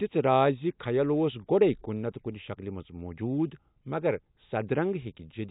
دِژ راے زِ خیَل اوس گۄڈے کُنہِ نتہٕ کُنہِ شکلہِ منٛز موٗجوٗد، مگر سدرنٛگ ہیٚکہِ